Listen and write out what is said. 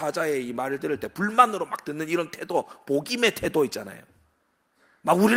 사자의 이 말을 들을 때 불만으로 막 듣는 이런 태도, 복임의 태도 있잖아요. 막 우리를